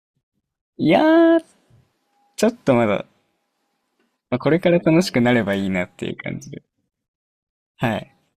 いやー、ちょっとまだ、まあ、これから楽しくなればいいなっていう感じで。はい。